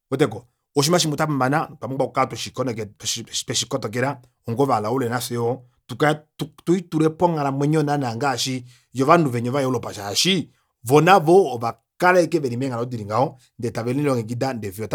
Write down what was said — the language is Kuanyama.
ouweteko oshinima shimwe shafimana otwa pumbwa oku kala tweshi kotokela onga ovalaule nafye yoo tukale twii tule ponghalamwenyo naana ngaashi yovanhu venya vova europe shaashi voo navo ovakala ashike veli meenghalo dili ngaho ndee tave lilongekida ndee fiyo